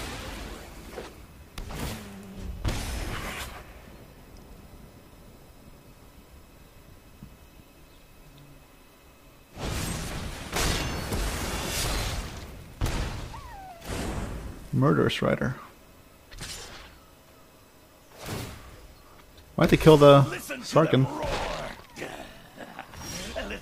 Curse Rider. Why'd they kill the Sarkhan? A little